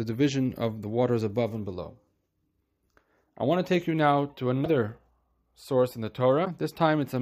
division of the waters above and below. I want to take you now to another source in the Torah. This time it's a